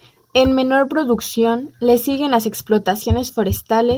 En menor producción, le siguen las explotaciones forestales,